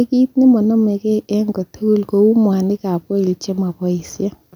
kit nemonomegee en got tugul kou mwakin ab oil chemoboishe.